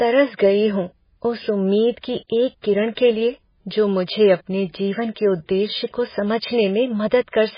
तरस गई हूँ उस उम्मीद की एक किरण के लिए जो मुझे अपने जीवन के उद्देश्य को समझने में मदद कर